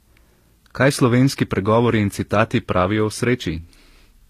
Kaj slovenski pregovori in citati pravijo o sreči?